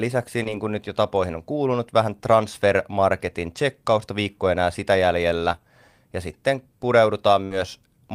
lisäksi, niin kuin nyt jo tapoihin on kuulunut, vähän transfer marketin tsekkausta viikko enää sitä jäljellä. Ja sitten pureudutaan myös